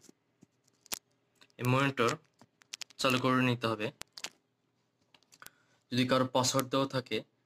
এই মনিটর চালু করে নিতে হবে যদি কারো পাসওয়ার্ড দেওয়া থাকে